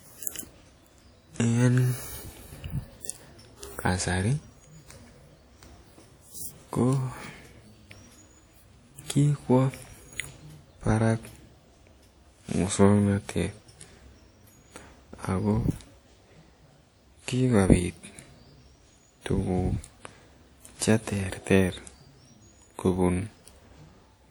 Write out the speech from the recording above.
En kasari ko kikwo barak moswoknatet ako kigobit tuguk Che terter kobun